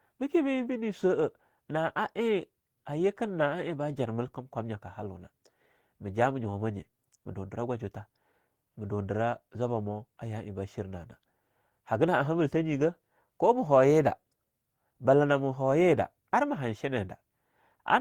bike be eing be ne swa'ah, na eing a yikin na eing bajarmel kamkwamnyakah halau nah, ma jah mah nyuwa manye, ma dundirah gwajiutha, mah dundirah zwabbah bamu a yah eing bah shirnahnah. Haga na'a hamiltha nyegah, ko ma hoyedah, balah namo hoyi dah ar mah han shine dah ana